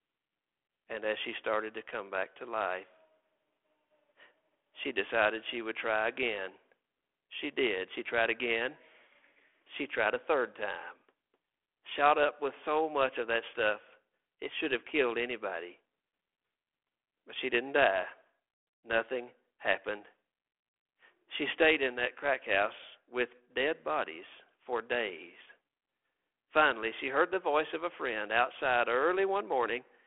and as she started to come back to life. She decided she would try again. She did. She tried again. She tried a third time shot up with so much of that stuff, it should have killed anybody. But she didn't die. Nothing happened. She stayed in that crack house with dead bodies for days. Finally, she heard the voice of a friend outside early one morning